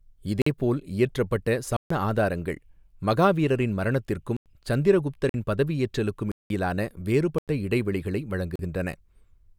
இதேபோல், இயற்றப்பட்ட சமண ஆதாரங்கள் மகாவீரரின் மரணத்திற்கும் சந்திரகுப்தரின் பதவியேற்றலுக்கும் இடையிலான வேறுபட்ட இடைவெளிகளை வழங்குகின்றன.